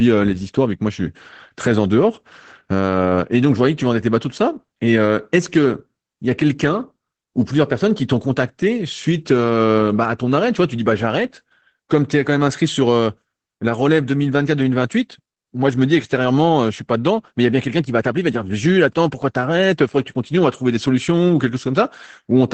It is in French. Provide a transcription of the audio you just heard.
les histoires, vu que moi, je suis très en dehors. et donc, je voyais que tu vendais tes bateaux, tout ça. Et est-ce que il y a quelqu'un ou plusieurs personnes qui t'ont contacté suite bah, à ton arrêt Tu vois, tu dis, bah j'arrête. Comme tu es quand même inscrit sur la relève 2024-2028, moi je me dis extérieurement, euh, je suis pas dedans, mais il y a bien quelqu'un qui va t'appeler, va dire Jules, attends, pourquoi t'arrêtes Faudrait que tu continues, on va trouver des solutions ou quelque chose comme ça. Où on